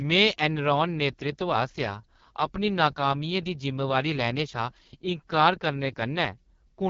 में एनरॉन नेतृत्व आसेआ अपनी नाकामियें दी जिम्मेवारी लैने शा इन्कार करने कन्नै